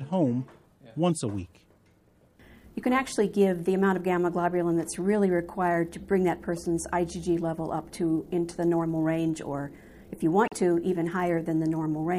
home once a week. You can actually give the amount of gamma globulin that's really required to bring that person's IgG level up to into the normal range or if you want to even higher than the normal